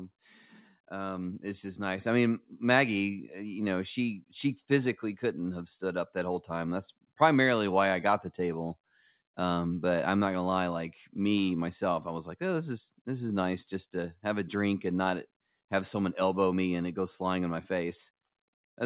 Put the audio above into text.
Um, it's just nice. I mean, Maggie, uh, you know, she she physically couldn't have stood up that whole time. That's primarily why I got the table. Um, but I'm not gonna lie, like me myself, I was like, oh, this is this is nice just to have a drink and not have someone elbow me and it goes flying in my face. That's